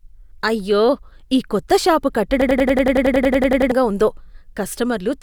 అయ్యో! ఈ కొత్త షాపు కట్టడం ఉందో, కస్టమర్లు